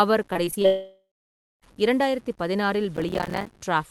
அவர் கடைசியாக இரண்டாயிரத்து பதினாறில் வெளியான 'டிராஃபிக்'.